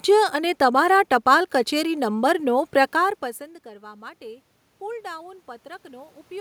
અને તમારા ટપાલ કચેરી નંબરનો પ્રકાર પસંદ કરવા માટે પુલડાઉન પત્રકનો ઉપયોગ